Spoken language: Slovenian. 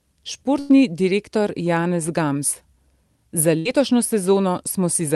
Športni direktor Janez Gams: "Za letošnjo sezono smo si